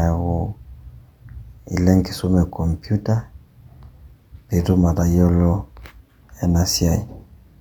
Neeku ilo enkisuma e computer, pitum atayiolo enasiai.